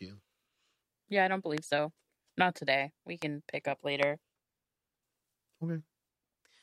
you. Yeah, I don't believe so. Not today. We can pick up later. Okay. All